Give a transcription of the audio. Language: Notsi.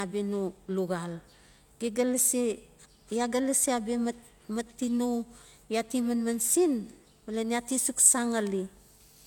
abia no luxal. Ge ga lasi, ya ga lasi abia mat, mat tino yati manman sin malan ya ti suk san ngali.